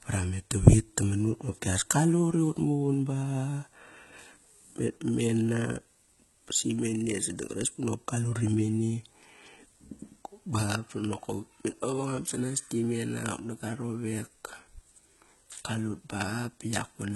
ba ramet tavit namanut qopkias kalut i ut muqun ba ut met mena simene sadangares ba nop kaluri mene. Ba banokop utmet mavangam sanas kimena ngu na gua rovek. Kalut ba ba yakpone